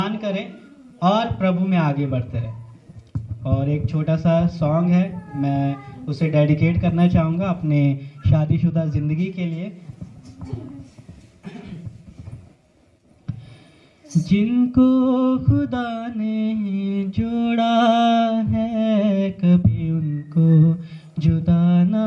करें और प्रभु में आगे बढ़ते रहें और एक छोटा सा सॉन्ग है मैं उसे डेडिकेट करना चाहूँगा अपने शादीशुदा ज़िंदगी के लिए जिनको खुदा ने जोड़ा है कभी उनको जुदा ना